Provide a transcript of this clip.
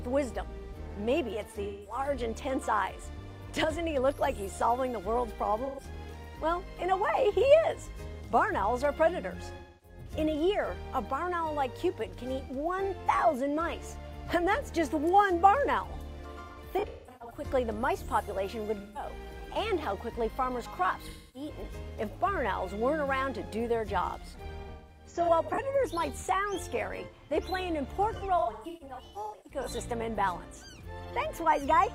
wisdom. Maybe it's these large, intense eyes. Doesn't he look like he's solving the world's problems? Well, in a way, he is. Barn owls are predators. In a year, a barn owl like Cupid can eat 1,000 mice, and that's just one barn owl. Think about how quickly the mice population would and how quickly farmers' crops eaten if barn owls weren't around to do their jobs. So while predators might sound scary, they play an important role in keeping the whole ecosystem in balance. Thanks, wise guy.